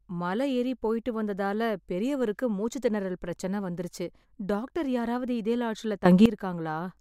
மலை ஏறி போய்ட்டு வந்ததால, பெரியவருக்கு மூச்சுத் திணறல் பிரச்சன வந்துருச்சு... டாக்டர் யாராவது இதே லாட்ஜ்ல தங்கி இருக்காங்களா?